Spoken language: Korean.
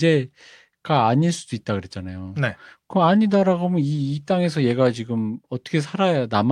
존재 가 아닐 수도 있다 그랬잖아요. 네. 그 아니다라고 하면 이, 이 땅에서 얘가 지금 어떻게 살아야